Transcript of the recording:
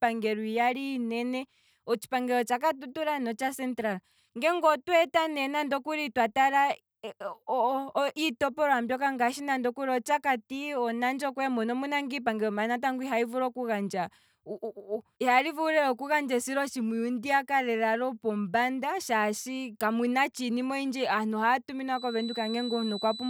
iipangelo iyali iinene, otshipangelo tshakatutura notsha central, ngeenge otweta ne nenge twa tala iitopolwa yimwe ngaashi oshakati. Onandjokwe mono omuna ngaa iipangelo maala natango ihayi vulu okugandja, ihayi vulu lela natango okugandja esilo tshimpwiyu ndiya lela lyopombanda shaashi, kmuna tsha iinima oyindji, aantu ohaya tuminwa kovenduka ngeenge okwa pumbwa okuya, okwa pumbwa okupangwa nawa lela, epagelo